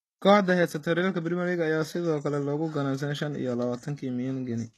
Kooxda heysata horyaalka Premier League ayaa sidoo kale lagu ganaaxay shan iyo labatanka milyan ginni.